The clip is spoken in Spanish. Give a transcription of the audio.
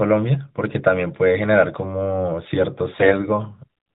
Colombia, porque también puede generar como cierto sesgo en